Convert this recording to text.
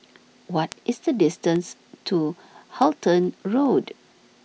what is the distance to Halton Road